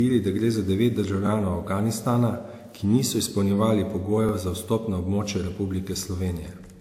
da gre za devet državljanov Afganistana, ki niso izpolnjevali pogojev za vstop na območje Republike Slovenije.